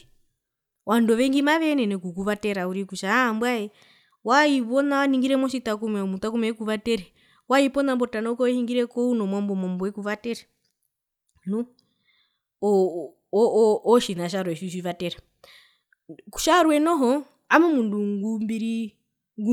ovandu ovengi maveenene okukuvatera uriri kutja aa mbwae wai kona waningire motjitakume omutakume wekuvatere wai ponambo otanauka wahingire kuno mwambo omwambo wekuvatere nu o oo otjina tjimwe tjitjivatera, tjarwe noho ami omundu ngumbiri